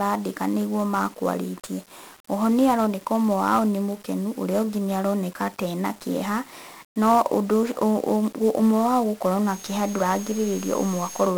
arandĩka kana nĩguo makwarĩtie. O ho nĩharoneka ũmwe wao nĩ mũkenu na ũrĩa ũngĩ nĩaroneka ta ena kĩeha. No ũndũ, ũmwe wao gũkorwo na kĩeha ndũragirĩrĩria ũmwe akorwo